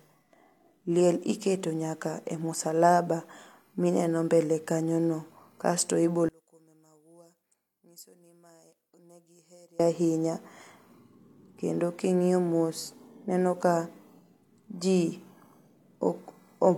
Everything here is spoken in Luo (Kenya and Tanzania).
Liel iketo nyaka e msalaba mineno mbele kanyono. Kasto ibolo kuome maua, nyisoni mae negihere ainya kendo king'io mos tineno ka jii